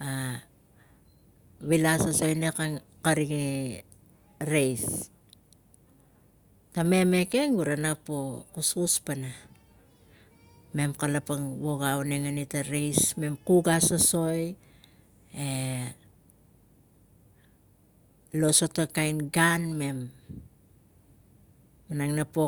vila asoso soani kari e reis kkamem ekeng mem kuskus pana mem kalapang wog tegeni tang reis mem kuk asoi e lo sota lain namem ga po